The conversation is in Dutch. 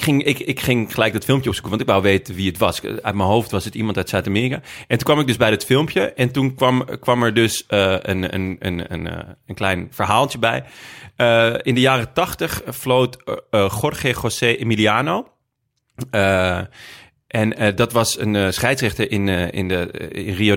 ging, ik, ik ging gelijk dat filmpje opzoeken, want ik wou weten wie het was. Uit mijn hoofd was het iemand uit Zuid-Amerika. En toen kwam ik dus bij dat filmpje en toen kwam, kwam er dus eh, een, een, een, een, eh, een klein verhaaltje bij. Eh, in de jaren tachtig floot Jorge José Emiliano. en dat was een scheidsrechter in, in, de, Rio